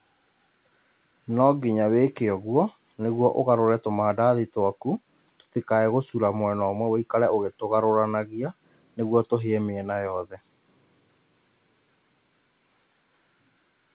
Nonginya wĩke ũguo, nĩguo ũgarũre tũmandathi twaku, tũtikae gũcura mwena ũmwe, ũikare ũgĩtũgarũranagia nĩguo tũhĩe mĩena yothe